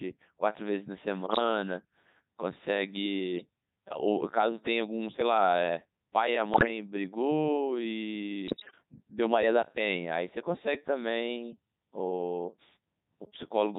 quatro vezes na semana. consegue. Ou caso tenha algum, sei lá, é, pai e a mãe brigou e deu Maria da Penha, aí você consegue também o, o psicólogo